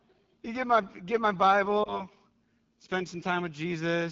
you get my, get my Bible, spend some time with Jesus,